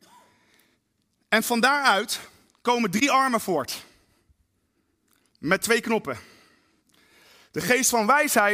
En van daaruit komen drie armen voort. Met twee knoppen. De geest van wijsheid